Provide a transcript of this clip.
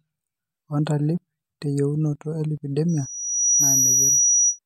oontalip teyaunoto elipedema naa meyiolo.